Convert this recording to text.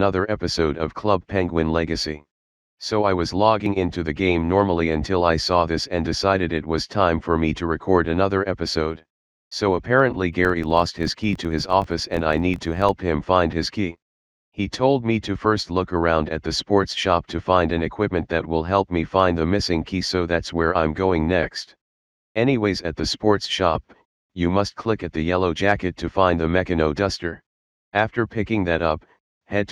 another episode of Club Penguin Legacy. So I was logging into the game normally until I saw this and decided it was time for me to record another episode. So apparently Gary lost his key to his office and I need to help him find his key. He told me to first look around at the sports shop to find an equipment that will help me find the missing key so that's where I'm going next. Anyways at the sports shop, you must click at the yellow jacket to find the Mechano Duster. After picking that up, head